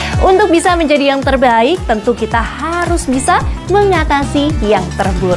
Untuk bisa menjadi yang terbaik, tentu kita harus bisa mengatasi yang terburuk.